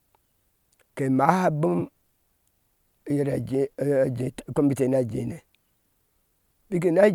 ke maha a bom yera jee yir kom ente na jei ne bik na